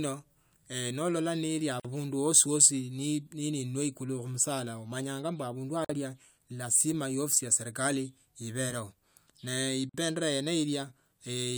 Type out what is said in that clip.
ino nolola neli abundu bosibosi neilwe mukulu mumusala omanya abundu alya lasima eofisi ya serikali